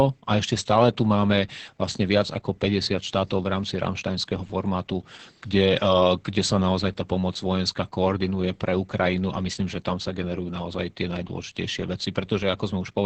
a ešte stále tu máme vlastne viac ako 50 štátov v rámci ramštajnského formátu, kde, eh, kde sa naozaj tá pomoc vojenská koordinuje pre Ukrajinu a myslím, že tam sa generujú naozaj tie najdôležitejšie veci veci, pretože ako sme už